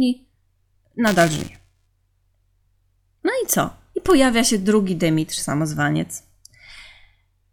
nadal żyje. No i co? I pojawia się drugi Dymitr, samozwaniec.